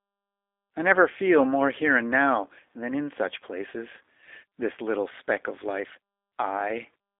I never feel more here and now than in such places, this little speck of life, I.